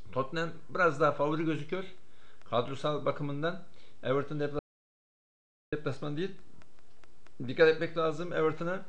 Tottenham biraz daha favori gözüküyor kadrosal bakımından Everton deplasmanı deplasman değil. Dikkat etmek lazım Everton'a.